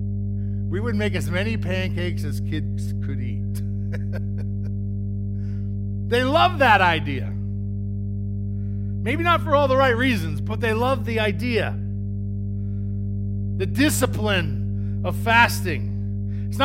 we would make as many pancakes as kids could eat. they love that idea. Maybe not for all the right reasons, but they love the idea. The discipline of fasting. It's